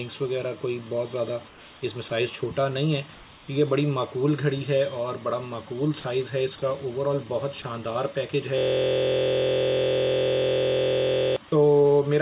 links वगैरह कोई बहुत ज़्यादा इसमें साइज़ छोटा नहीं है ये बड़ी माकूल घड़ी है और बड़ा माकूल साइज़ है इसका ओवरऑल बहुत शानदार पैकेज है तो मेरा